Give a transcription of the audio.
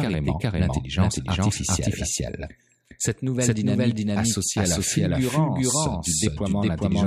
arrêter carrément l'intelligence artificielle. Cette nouvelle dynamique associée à la fulgurance du déploiement de